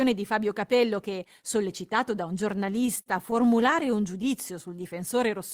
di Fabio Capello che, sollecitato da un giornalista a formulare un giudizio sul difensore